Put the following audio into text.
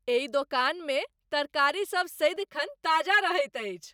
एहि दोकानमे तरकारीसभ सदिखन ताजा रहैत अछि।